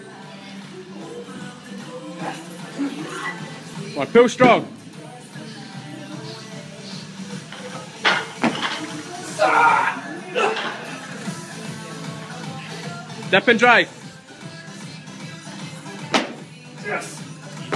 Come pull strong. Step and drive. Yes.